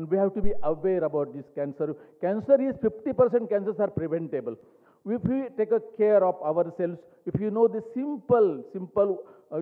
And we have to be aware about this cancer. Cancer is 50% cancers are preventable. If we take a care of ourselves, if you know the simple, simple uh,